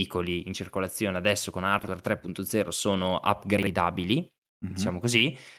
veicoli in circolazione adesso con hardware 3.0 sono upgradeabili, mm-hmm. diciamo così,